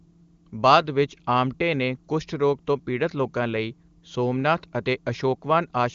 ਬਾਅਦ ਵਿੱਚ ਆਮਟੇ ਨੇ ਕੁਸ਼ਟ ਰੋਗ ਤੋਂ ਪੀੜਤ ਲੋਕਾਂ ਲਈ ਸੋਮਨਾਥ ਅਤੇ ਅਸ਼ੋਕਵਾਨ